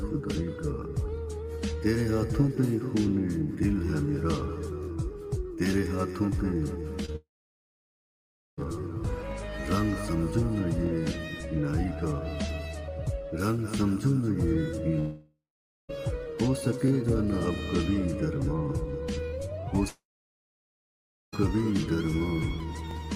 खुदाई का तेरे हाथों पे खून दिल है मेरा तेरे हाथों पे रंग समझो न ये नाई का रंग समझो न ये हो सकेगा ना अब कभी दरमा हो कभी दरमा